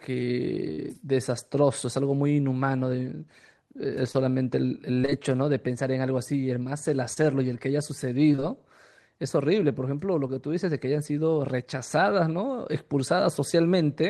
que desastroso, es algo muy inhumano, de- eh, solamente el, el hecho, ¿no? de pensar en algo así, y el más el hacerlo y el que haya sucedido, es horrible. Por ejemplo, lo que tú dices de que hayan sido rechazadas, ¿no? expulsadas socialmente.